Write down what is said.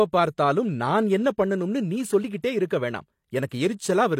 பார்த்தாலும் நான் என்ன பண்ணணும்னு நீ சொல்லிக்கிட்டே இருக்க வேணாம், எனக்கு எரிச்சலா